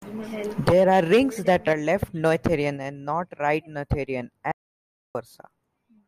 There are rings that are left-Noetherian and not right-Noetherian, and versa.